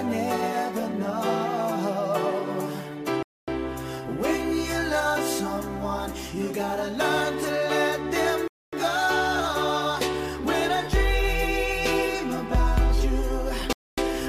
never know. When you love someone, you gotta learn to.